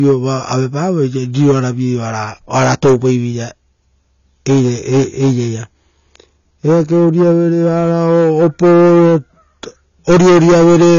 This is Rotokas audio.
vio vao